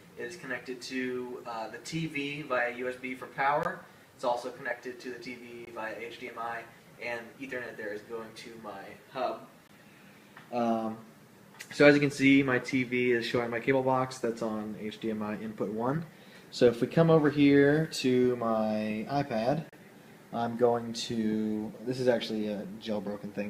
It is connected to uh, the TV via USB for power. It's also connected to the TV via HDMI, and Ethernet there is going to my hub. Um, so as you can see, my TV is showing my cable box that's on HDMI input 1. So if we come over here to my iPad, I'm going to, this is actually a jailbroken thing,